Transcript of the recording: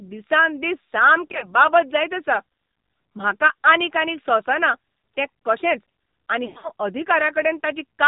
दिसान दीस सामकें बाबत जायत आसा. म्हाका आनीक आनीक सोंसना तें कशेंच आनी हांव अधिकाऱ्यांकडेन ताची